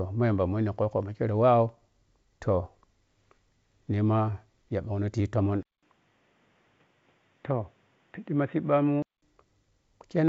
tohma gamba muni kokko ma kyero wa toh nima yabongno tiyi tommon. Toh. Piɗima cibbamu khu kheno